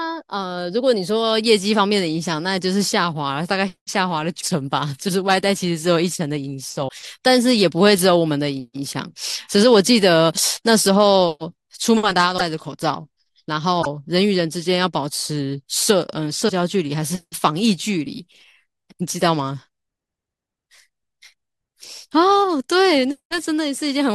呃，如果你说业绩方面的影响，那就是下滑了，大概下滑了九成吧。就是外带其实只有一成的营收，但是也不会只有我们的影响。只是我记得那时候出门大家都戴着口罩，然后人与人之间要保持社嗯、社交距离还是防疫距离，你知道吗？哦，对，那那真的是一件很